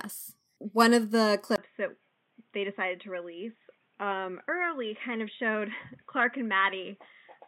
Yes. One of the clips that they decided to release um, early kind of showed Clarke and Madi